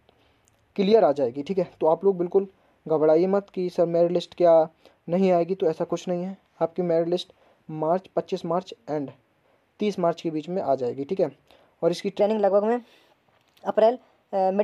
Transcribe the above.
clear आ जाएगी ठीक है तो आप लोग बिल्कुल घबराइए मत कि सर मेरिट लिस्ट क्या नहीं आएगी तो ऐसा कुछ नहीं है आपकी मेरिट लिस्ट मार्च पच्चीस मार्च एंड तीस मार्च के बीच में आ जाएगी ठीक है और इसकी ट्रेनिंग लगभग में अप्रैल